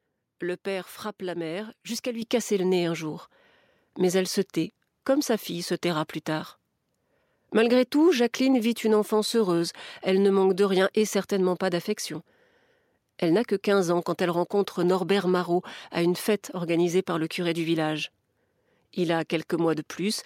Le père frappe la mère jusqu'à lui casser le nez un jour. Mais elle se tait, comme sa fille se taira plus tard. Malgré tout, Jacqueline vit une enfance heureuse, elle ne manque de rien et certainement pas d'affection. Elle n'a que 15 ans quand elle rencontre Norbert Marot à une fête organisée par le curé du village. Il a quelques mois de plus